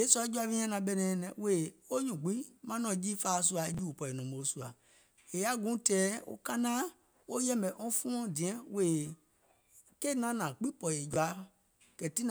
jɔ̀ȧ wi nyȧŋ naŋ ɓɛ̀nɛ̀ŋ nyɛ̀nɛŋ wèè wo nyùùŋ maŋ nɔ̀ŋ jii fȧo sùȧ e jùù ɓɔ̀ nɔ̀ŋ moo sùȧ, è yaȧ guùŋ tɛ̀ɛ̀ wo kanaȧ wo yɛ̀mɛ̀ wɔŋ fuɔɔ̀ŋ diɛŋ wèè keì naanȧȧŋ gbiŋ ɓɔ̀ è jɔ̀ȧa, kɛ̀ tiŋ